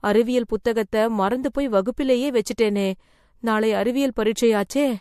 அறிவியல் புத்தகத்தை மறந்துபோய் வகுப்பிலேயே வெச்சுட்டேனே... நாளை அறிவியல் பரிட்சையாச்சே...